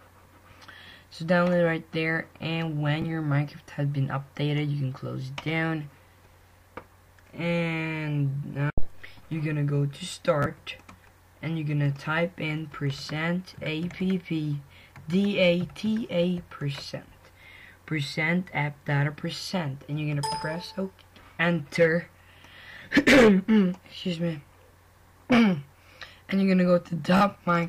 so download it right there and when your minecraft has been updated you can close it down and now you're gonna go to start and you're gonna type in percent app data percent percent app data percent and you're gonna press okay, enter excuse me and you're gonna go to Top